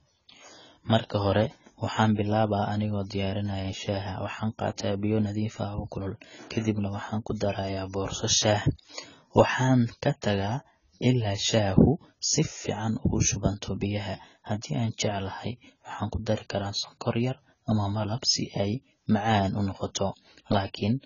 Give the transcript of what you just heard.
Marka hore, waxaan bilaabaa anigoo diyaarinaya shaaha. Waxaan qaataa biyo nadiif ah oo kulul, kadibna waxaan ku darayaa boorso shaah. Waxaan ka tagaa ilaa shaahu si fiican ugu shubanto biyaha. Haddii aan jecelahay, waxaan ku dari karaa sonkor yar ama malab si ay macaan unoqoto, laakiin